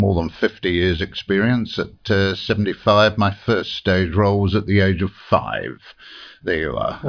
more than 50 years' experience. At uh, 75, my first stage role was at the age of five. There you are.